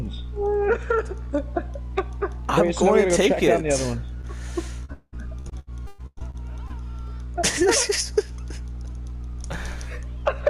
ones? I'm wait, going to take it.